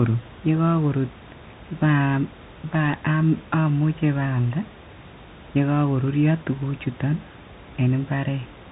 yekokorut omuche ibaalda yekokorurio tuguchuton en imbarenyun